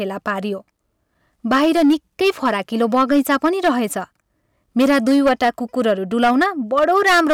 फेला पारियो। बाहिर निकै फराकिलो बगैँचा पनि रहेछ। मेरा दुईवटा कुकुरहरू डुलाउन बढो राम्रो